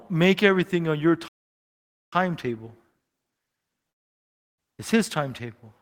make everything on your timetable, it's His timetable.